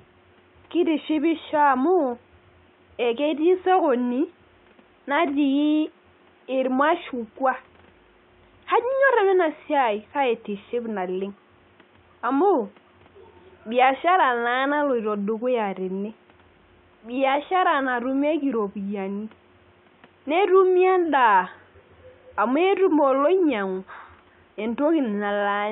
kitishipisho amu eketii sokoni natii ilmashungwa kanyor nanu ena siai kaitiship naleng' amu biashara naa naloito dukuya tene biashara natumieki iropiyiani netumi edaa , amu etum oiloinyang'u entoki nalo